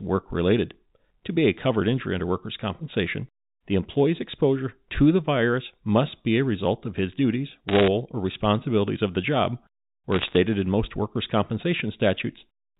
work related. To be a covered injury under workers' compensation, the employee's exposure to the virus must be a result of his duties, role, or responsibilities of the job, or as stated in most workers' compensation statutes,